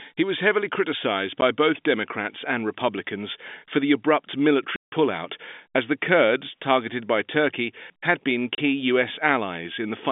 He was heavily criticized by both Democrats and Republicans for the abrupt military pullout, as the Kurds, targeted by Turkey, had been key US allies in the